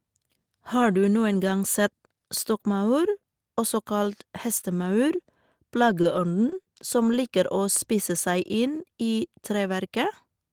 Har du noen gang sett stokkmaur, også kalt hestemaur, plageånden som liker å spise seg inn i treverket?